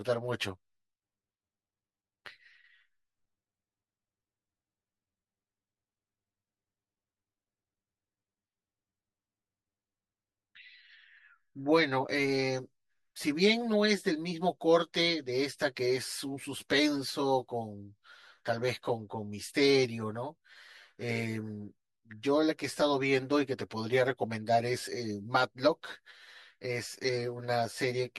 mucho. Bueno, eh, si bien no es del mismo corte de esta que es un suspenso con tal vez con, con misterio, ¿no? Eh, yo la que he estado viendo y que te podría recomendar es eh, Matlock, es eh, una serie que